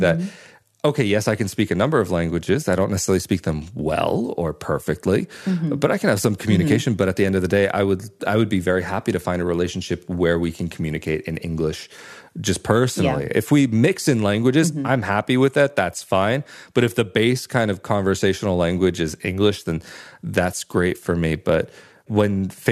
Mm-hmm. That okay, yes, I can speak a number of languages. I don't necessarily speak them well or perfectly, mm-hmm. but I can have some mm-hmm. communication. Mm-hmm. But at the end of the day, I would I would be very happy to find a relationship where we can communicate in English just personally. Yeah. If we mix in languages, mm-hmm. I'm happy with that. That's fine. But if the base kind of conversational language is English, then that's great for me. But when